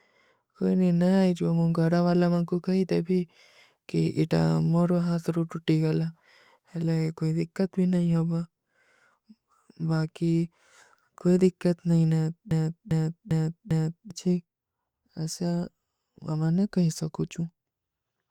କୋଈ ନହୀଂ ଆଯୀଚୂ, ମୁଂ ଗଡା ଵାଲା ମାଂ କୋ କହୀ ତେ ଭୀ କି ଇଟା ମୌରୋ ହାସରୋ ଟୂଟୀ ଗଲା। ହଲା କୋଈ ଦିକ୍କତ ଭୀ ନହୀଂ ହୋବା। ବାକି କୋଈ ଦିକ୍କତ ନହୀଂ ହୈ, ଚୀକ। ଅସ୍ଯା ମାଂନେ କହୀ ସକୁଛୂ।